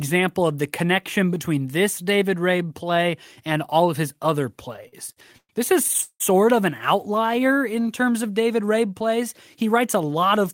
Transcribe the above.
example of the connection between this David Rabe play and all of his other plays. This is sort of an outlier in terms of David Rabe plays. He writes a lot of